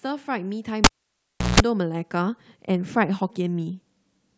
Stir Fried Mee Tai Chendol Melaka and Fried Hokkien Mee